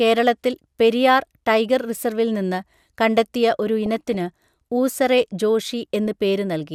കേരളത്തിൽ പെരിയാർ ടൈഗർ റിസർവിൽ നിന്ന് കണ്ടെത്തിയ ഒരു ഇനത്തിന് ഊസറെ ജോഷി എന്ന് പേര് നൽകി.